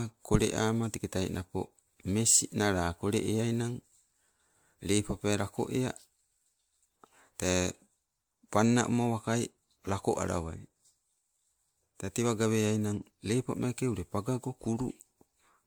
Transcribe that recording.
kole ama teketai napo mes nala kole eainang lepope lako ea, te panna oma wakai lako alawai. Tee tewa gawe ainang lepo meeke we pawago kulu